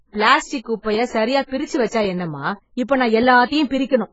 Plastic குப்பைய சரியா பிரிச்சு வச்சா என்னம்மா? இப்போ நான் எல்லாத்தையும் பிரிக்கணும்.